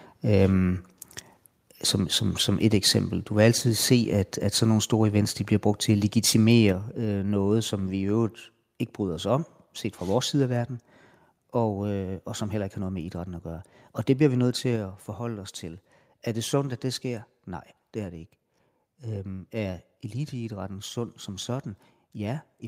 Øhm, som, som, som et eksempel. Du vil altid se, at, at sådan nogle store events de bliver brugt til at legitimere øh, noget, som vi i øvrigt ikke bryder os om, set fra vores side af verden, og, øh, og som heller ikke har noget med idrætten at gøre. Og det bliver vi nødt til at forholde os til. Er det sundt, at det sker? Nej, det er det ikke. Øhm, er eliteidrætten sund som sådan? Ja, i